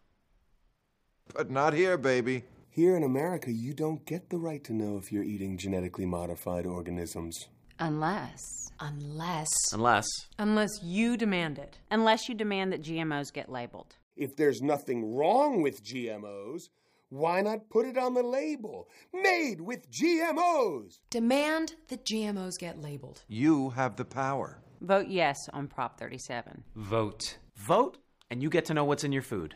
But not here, baby. Here in America, you don't get the right to know if you're eating genetically modified organisms. Unless. Unless. Unless. Unless you demand it. Unless you demand that GMOs get labeled. If there's nothing wrong with GMOs, why not put it on the label? Made with GMOs! Demand that GMOs get labeled. You have the power. Vote yes on Prop 37. Vote. Vote and you get to know what's in your food.